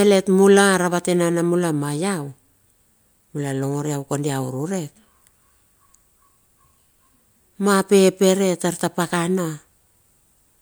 malet mula a ravate nana mula ma iau mula longor iau kondi a ururek, mama pepere tar ta pakana,